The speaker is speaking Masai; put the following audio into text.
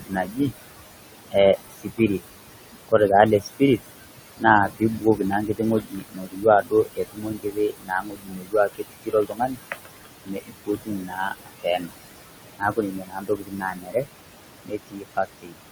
naaji spirit. Koree taa iile spirit naa peyie eibukoki naa ibukoki naa ewueji naa iijo etotiro oltung'ani, peetum naa ateena. Niaku nena naa intokitin nanare netii First Aid